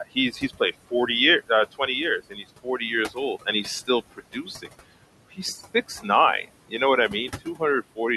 he's he's played 40 years, uh, 20 years and he's 40 years old and he's still producing. He's six nine, you know what I mean? 240,